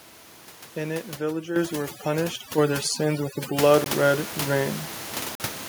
In it, villagers were punished for their sins with a blood-red rain.